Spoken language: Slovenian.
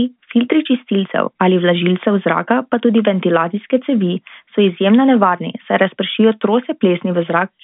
filtri čistilcev ali vlažilcev zraka pa tudi ventilacijske cevi, so izjemno nevarni, saj razpršijo trose plesni v zrak,